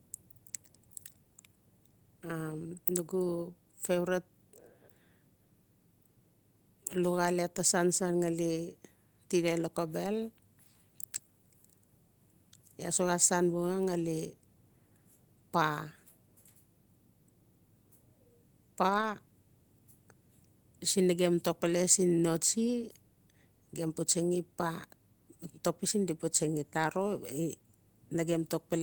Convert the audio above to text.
nugu favorite luxaal laa ta san-san ngali lokobel iaa suk xa san buxa ngali pa. pa siin nagam tokpeles en notsi gem putsangi pa. Tokpisin di putsangi taro nagem tsokpeles